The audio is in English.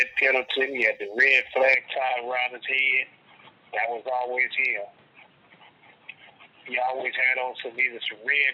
Pendleton. He had the red flag tied around his head. That was always him. He always had on some either some red